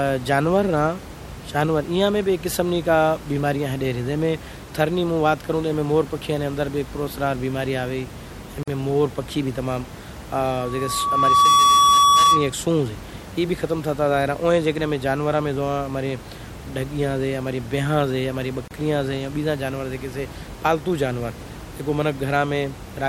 مور پکھی بھی تمام ای بھی اماں ری سندھ نی تھڑ نی سونہں سے ای بھی ختم تھاتا زائیں ریا زانوراں میں زوئاں تو بھینشوں سے باکری سے پالتو جانور زکو گھراں میں